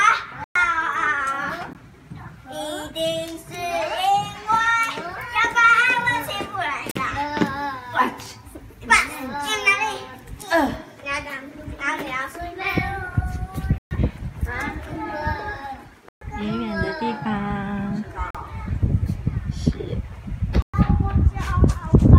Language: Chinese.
啊，哈一定是。远远的地方，是爸